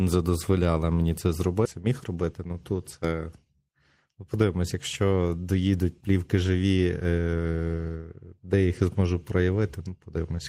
лінза дозволяла мені це зробити, це міг робити. Ну тут це. Ну, подивимось, якщо доїдуть плівки живі, е, де їх зможу проявити, ну подивимось,